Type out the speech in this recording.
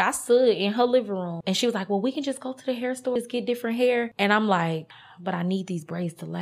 I stood in her living room and she was like, Well, we can just go to the hair store just get different hair. And I'm like, but I need these braids to